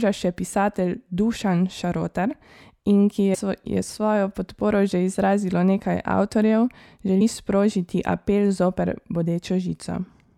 še pisatelj Dušan Šarotar in ki ji je svojo podporo že izrazilo nekaj avtorjev, želi sprožiti apel zoper bodečo žico.